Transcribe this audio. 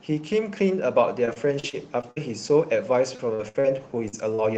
he came clean about their friendship after he sought advice from a friend who is a lawyer